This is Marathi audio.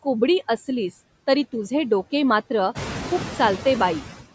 कुबडी असलीस तरी तुझे डोके मात्र खूप चालते बाई!